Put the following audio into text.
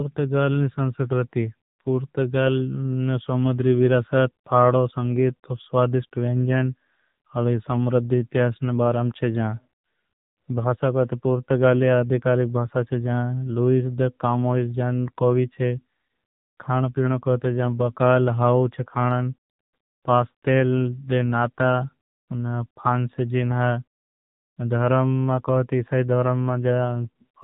पुर्तगाल ने संस्कृति पुर्तगाल ने स्वमद्री विरसात फाडव संगेत। स्वादिस्ट वेंजान अलिए सम्रद्दी त्यास ने बारंचे जान कहते पूर्टगाल। ये अधिकालिक भासा चे जान कामोईश जान कोवी छे पीण कहते। जान, बकाल, हाउच खानन, पास्तेल, नाता। फांस जिनह धरम कहते जान इसाई धरम में